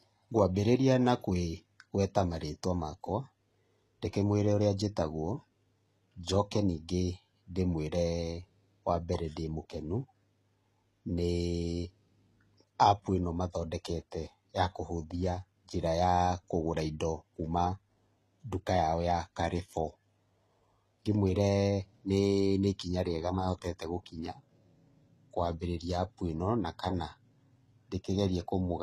Ngwambĩrĩria na kwĩgweta marĩtwa makwa, ndĩkĩmwĩre ũrĩa njĩtagwo, njoke ningĩ ndĩmwĩre mbere ndĩmũkenu nĩ apu ĩno mathondekete ya kũhũthia njĩra ya kũgũra indo kuma nduka yao ya Carrefour. Ngĩmwĩre nĩ nĩ ikinya rĩega mahotete gũkinya kwambĩrĩria apu ĩno, na kana ndĩkĩgerie